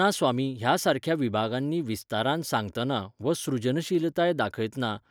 कल्पनास्वामी ह्या सारक्या विभागांनी विस्तारान सांगतना वा सृजनशीलताय दाखयतना